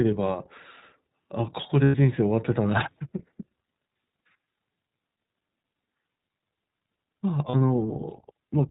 れば、あ、ここで人生終わってたな。まあ、の、まあ、